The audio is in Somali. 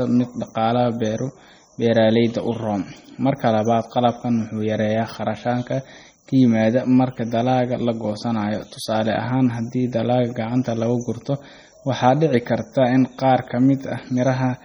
mid dhaqaalaha beeraleyda u roon. Marka labaad, qalabkan wuxuu yareeyaa khasaaraha yimaada marka dalagga la goosanayo. Tusaale ahaan, haddii dalagga gacanta lagu gurto, waxaa dhici karta in qaar ka mid ah miraha